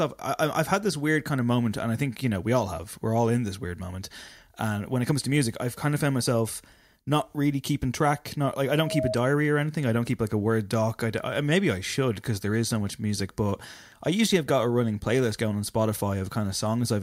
I, I've had this weird kind of moment, and I think you know we all have. We're all in this weird moment, and when it comes to music, I've kind of found myself not really keeping track. Not like I don't keep a diary or anything. I don't keep like a word doc. I, I maybe I should because there is so much music, but I usually have got a running playlist going on Spotify of kind of songs I've